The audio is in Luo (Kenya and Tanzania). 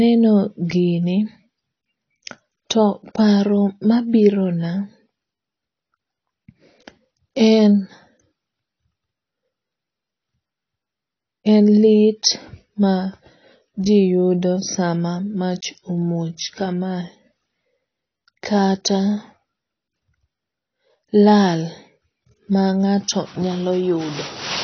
aneno gini to paro mabirona en en lit maji yudo sama mach omuoch kamae kata lal ma ng'ato nyalo yudo